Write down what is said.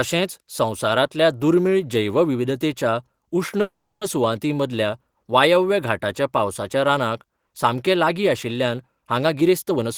तशेंच संवसारांतल्या दुर्मिळ जैवविविधतेच्या उश्ण सुवातींमदल्या वायव्य घाटाच्या पावसाच्या रानांक सामके लागीं आशिल्ल्यान हांगा गिरेस्त वनस्पत